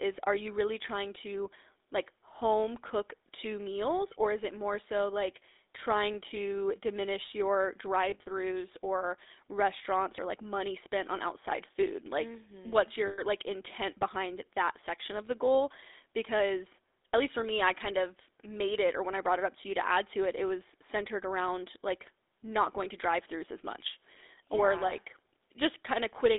is are you really trying to like home cook two meals or is it more so like trying to diminish your drive throughs or restaurants or like money spent on outside food. Like, mm-hmm. what's your like intent behind that section of the goal? Because at least for me, I kind of made it, or when I brought it up to you to add to it, it was centered around like not going to drive throughs as much yeah. or like just kind of quitting